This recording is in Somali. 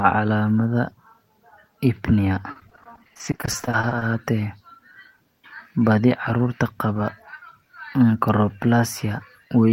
waa calaamada apnea, si kastaba ha ahaatee badi carruurta qaba achondroplasia way